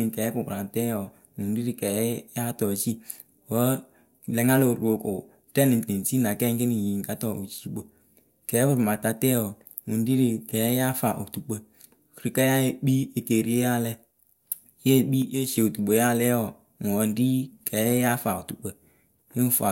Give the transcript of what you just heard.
kɛɛkʊraŋtǝǝ wɔɔ, ŋwɨ ŋ rii rɨ kɛɛ yáa tɔ cii wǝ́ la nya lo ro ko rɛ nɨŋ tɨ ŋ tii na kɛɛ ekiniŋ ŋ yi ŋ ka tɔ wɨciikpǝ. Kɛɛpɨrɩmatatǝǝ wɔɔ, ŋwɨ ŋ rii rɨ kɛɛ yáa fa wɨtukpǝ. Rɨ kǝ́ ya ye kpii ekeeriye ya alɛɛ ye kpii ye sie wɨtukpɨwe ya lɛɛ wɔɔ, ŋwɨ ŋ rii kɛɛye yáa fa wɨtukpǝ. ŋ fa